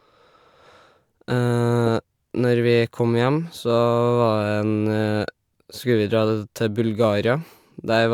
Når vi kom hjem, så var det en skulle vi dra d til Bulgaria Der